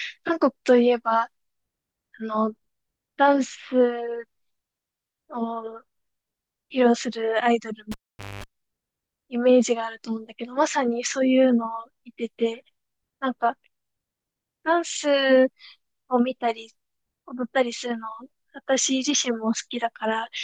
韓国といえば、あの、ダンスを披露するアイドルみイメージがあると思うんだけど、まさにそういうのを見てて、なんかダンスを見たり、踊ったりするの、私自身も好きだから、